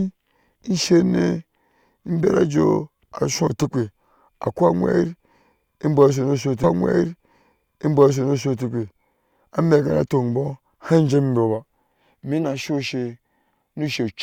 aji ashuo tepwe akoi aweyir enbɔ sono suo tepwe amekhane sha tonkɔ hai jjamin bɔba mena soushe no she